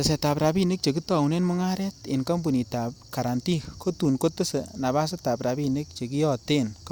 Tesetab rabinik che kitounen mungaret, en kompunitab Guarantee kotun kotese napasitab rabinik chekiyoten